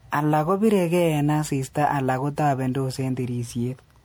Alak koribegei eng asista alak kotabendos eng tirisyet